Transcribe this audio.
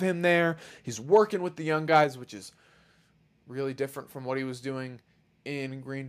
him there. He's working with the young guys, which is really different from what he was doing in Green